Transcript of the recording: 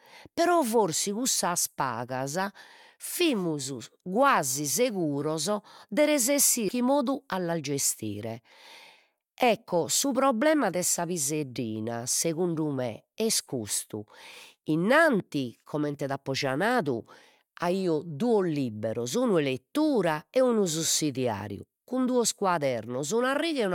però forsi cussas pagas fimus guasi seguros de resessire carchi modu a las gestire, ecco su problema de sa piseddina segundu me est custu, innanti comente t'apo già nadu aio duos libberos, unu 'e lettura e unu sussidiariu, cun duos cuadernos, unu a rigas e unu